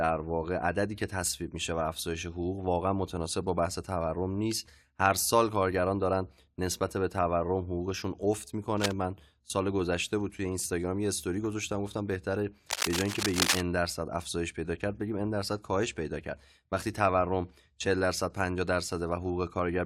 در واقع عددی که تصویب میشه و افزایش حقوق واقعا متناسب با بحث تورم نیست هر سال کارگران دارن نسبت به تورم حقوقشون افت میکنه من سال گذشته بود توی اینستاگرام یه استوری گذاشتم گفتم بهتره به جای اینکه بگیم n درصد افزایش پیدا کرد بگیم n درصد کاهش پیدا کرد وقتی تورم 40 درصد 50 درصد و حقوق کارگر